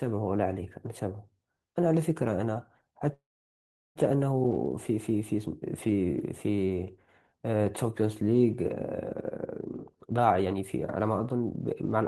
أتابعه ولا عليك أنا أتابعه أنا على فكرة أنا حتى أنه في في في في في تشامبيونز ليج ضاع يعني في على ما أظن ب- مع